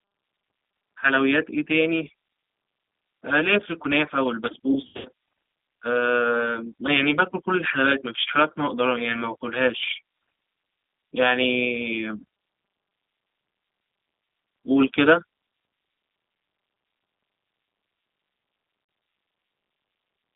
حلويات ايه تاني آه، ليا في الكنافة والبسبوسة آه يعني باكل كل الحلويات مفيش حلويات ما اقدر يعني ما باكلهاش يعني قول كده